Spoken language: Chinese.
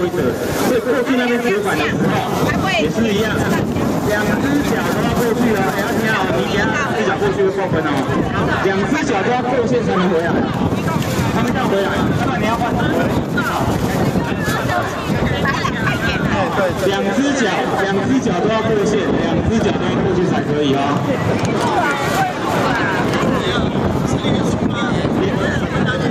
则。所以过去那边水管的时候，也是一样。两只脚都要过去啊！哎呀，你好，你两只脚过去就扣分哦。两只脚都要过线才能回来。他们要回来，那你要换。两只脚，两只脚都要过线，两只脚都要过去才可以哦。